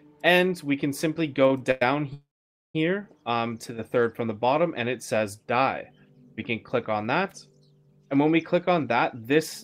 and we can simply go down here um, to the third from the bottom and it says dye. We can click on that and when we click on that, this